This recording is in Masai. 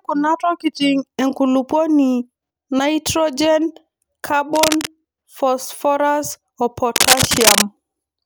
kuna tokitin enkulupuoni naitrojen kabon fosforas o potashiam.